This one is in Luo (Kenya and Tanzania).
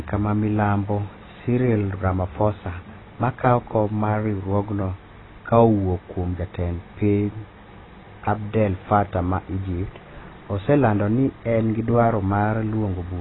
ma Milambo Cyril Ramaphosa makao kom mar riwruogno ka owuok kuom jatend pind Abdel Fatta ma Egypt, oselando ni en gi dwaro mar luongo